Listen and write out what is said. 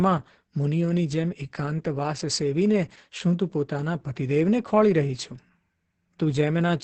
વનમાં મુનિઓની જેમ એકાંતવાસ સેવીને શું તું પોતાના પતિદેવને ખોળી રહી છું તું જેમના